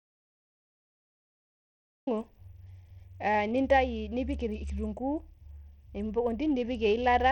aa nipik kitunkuu nipik eilata